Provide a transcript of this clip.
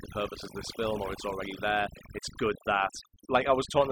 the purposes of this film or it's already there, it's good that, like I was talking about